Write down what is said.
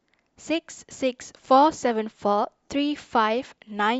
six six four seven four three five nine